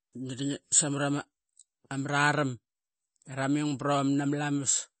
samara ma raram eraming brom na malamas